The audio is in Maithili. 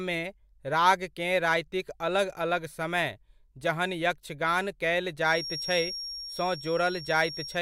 रागकेँ रातिक अलग अलग समय, जहन यक्षगान कयल जाइत छै, सँ जोड़ल जाइत छै।